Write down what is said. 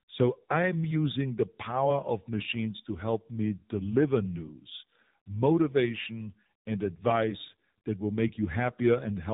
So I'm using the power of machines to help me deliver news, motivation, and advice that will make you happier and